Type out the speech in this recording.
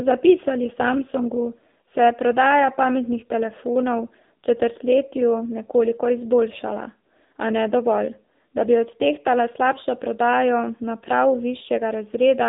zapisali v Samsungu, se je prodaja pametnih telefonov v četrtletju nekoliko izboljšala, a ne dovolj, da bi odtehtala slabšo prodajo naprav višjega razreda